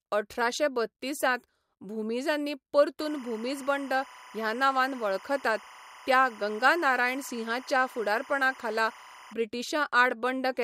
अठराशे बत्तिसांत भूमिजांनी परतून भूमिज बंड ह्या नांवान वळखतात त्या गंगानारायणसिंहाच्या फुडारपणाखाला ब्रिटिशांआड बंड